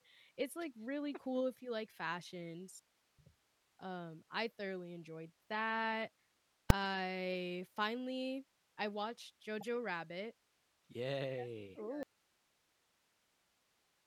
it's like really cool if you like fashions um i thoroughly enjoyed that i finally i watched jojo rabbit yay Ooh.